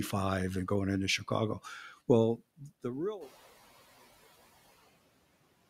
95 and going into Chicago. Well, the real logistics and goods and